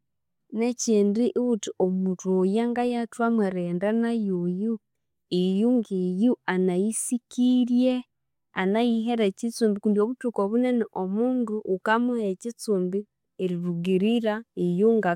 N'ekindi wuthi omundu oyu eyangayathwamo erighenda nayu oyu iyo ng'iyo anayisikirye? Anayihere ekitsumbi? Kundi obuthuku obunene omundu wukamuha ekitsumbi erirugirira iyo